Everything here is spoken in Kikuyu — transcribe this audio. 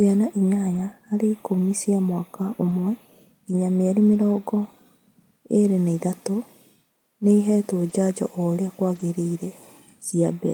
Ciana inyanya harĩ ikũmi cia mwaka ũmwe nginya mĩeri mĩrongo ĩĩrĩ na ĩthatũ nĩihetwo njanjo oũrĩa kwagĩrĩire cia mbere